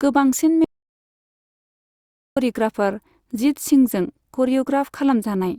गोबांसिन करिय'ग्राफर जित सिंहजों करिय'ग्राफ खालाम जानाय।